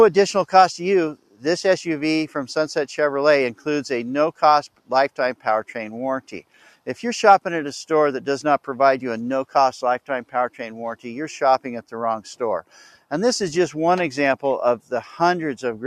additional cost to you, this SUV from Sunset Chevrolet includes a no-cost lifetime powertrain warranty. If you're shopping at a store that does not provide you a no-cost lifetime powertrain warranty, you're shopping at the wrong store. And this is just one example of the hundreds of